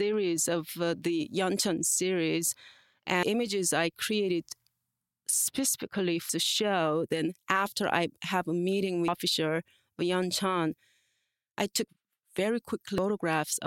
series of uh, the Yeoncheon series and images I created specifically for show, then after I have a meeting with officer, Yeoncheon, I took very quickly photographs